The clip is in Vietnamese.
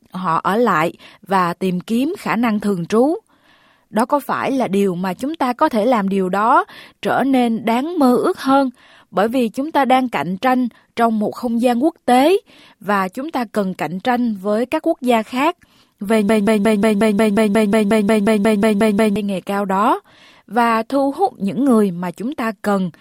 họ ở lại và tìm kiếm khả năng thường trú? đó có phải là điều mà chúng ta có thể làm điều đó trở nên đáng mơ ước hơn bởi vì chúng ta đang cạnh tranh trong một không gian quốc tế và chúng ta cần cạnh tranh với các quốc gia khác về những tay nghề cao đó và thu hút những người mà chúng ta cần